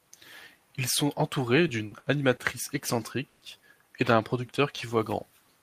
Ils sont entourés d'une animatrice excentrique et d'un producteur qui voit grand.